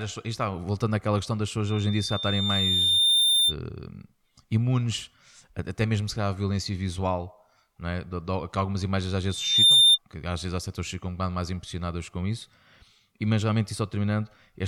está, voltando àquela questão das pessoas hoje em dia se já estarem mais uh, imunes, até mesmo se calhar à violência visual, não é? Do, do, que algumas imagens às vezes suscitam, que às vezes há setores ficam mais impressionadas com isso. E, mas realmente, e só terminando, esta